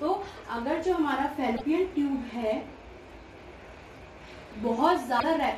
तो अगर जो हमारा फेलोपियन ट्यूब है बहुत ज़्यादा